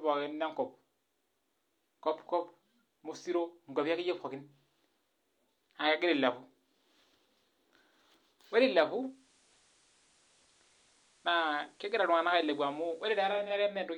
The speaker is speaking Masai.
pookin enkop kopikop mosiri nkuapi akeyie pookin naa kegira ailepu ore eilepu naa ore eranyare naa entoki